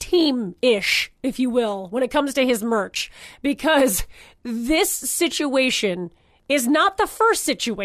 team ish, if you will, when it comes to his merch, because this situation is not the first situation